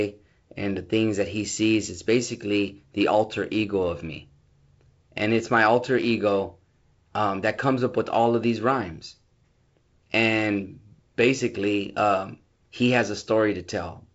and the things that he sees is basically the alter ego of me. And it's my alter ego um, that comes up with all of these rhymes. And basically, um, he has a story to tell.